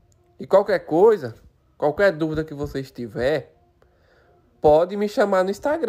E qualquer coisa, qualquer dúvida que vocês tiver, pode me chamar no Instagram.